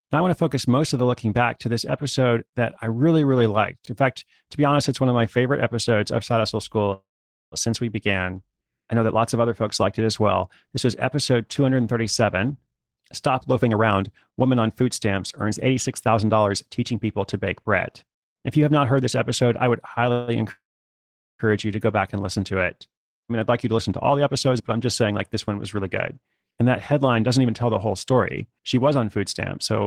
Now, I want to focus most of the looking back to this episode that I really, really liked. In fact, to be honest, it's one of my favorite episodes of Side Hustle School since we began. I know that lots of other folks liked it as well. This was episode 237, Stop Loafing Around Woman on Food Stamps earns $86,000 teaching people to bake bread. If you have not heard this episode, I would highly encourage you to go back and listen to it. I mean, I'd like you to listen to all the episodes, but I'm just saying, like, this one was really good. And that headline doesn't even tell the whole story. She was on food stamps, so